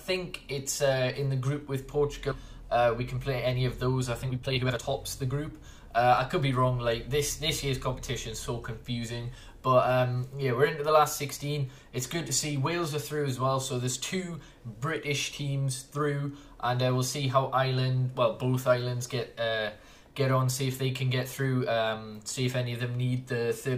think it's uh, in the group with Portugal, Uh, we can play any of those. I think we play whoever tops the group. Uh, I could be wrong. Like this, this year's competition is so confusing. But um, yeah, we're into the last 16. It's good to see Wales are through as well. So there's two British teams through, and uh, we'll see how Ireland, well, both Irelands get uh, get on. See if they can get through. Um, see if any of them need the third